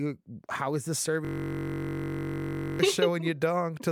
you, how is this serving is showing your dong to the